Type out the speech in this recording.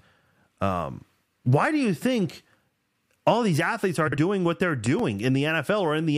Um, why do you think all these athletes are doing what they're doing in the NFL or in the